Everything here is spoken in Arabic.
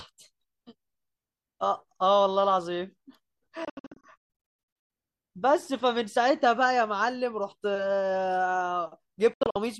تحت اه اه والله العظيم بس فمن ساعتها بقى يا معلم رحت آه، جبت القميص